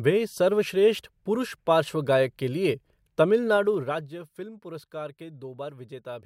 वे सर्वश्रेष्ठ पुरुष पार्श्व गायक के लिए तमिलनाडु राज्य फ़िल्म पुरस्कार के दो बार विजेता